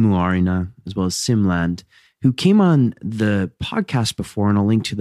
Arina, as well as Simland, who came on the podcast before, and I'll link to